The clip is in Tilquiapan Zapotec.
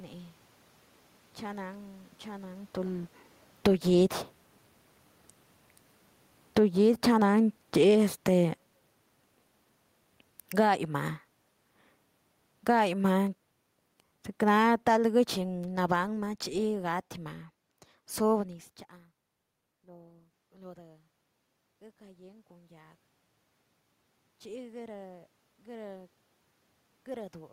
chanan- chanan tol to yed to yed chanan gayma- gayma sekna telekochen naban mache gatimaa sob nis chaa lo lodo guekayengoo chigueraa guera gueradofni.